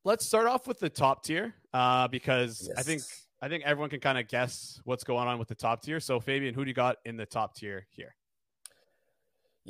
let's start off with the top tier uh, because yes. I think I think everyone can kind of guess what's going on with the top tier. So Fabian, who do you got in the top tier here?